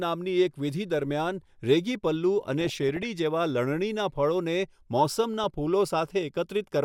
નામની એક વિધિ દરમિયાન, રેગી પલ્લુ અને શેરડી જેવા લણણીના ફળોને મોસમના ફૂલો સાથે એકત્રિત